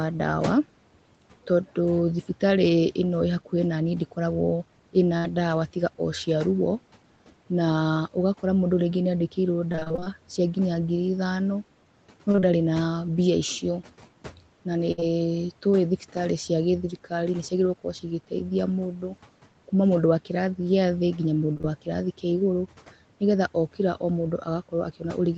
ndawa, tondũ thibitarĩ ĩno ĩhakuhĩ nani ndĩkoragwo ĩna ndawa tiga o cia ruo, na ũgakora mũndũ rĩngĩ nĩ andĩkĩirwo ndawa cia nginya ngiri ithano na mbia icio, na nĩ tũĩ thibitarĩ cia gĩthirikari nĩ ciagĩrĩirwo gũkorwo cigĩteithia mũndũ kuma mũndũ wa kĩrathi gĩa thĩ nginya mũndũ wa kĩrathi kĩa igũrũ, nĩ getha o kira o mũndũ agakorwo akĩona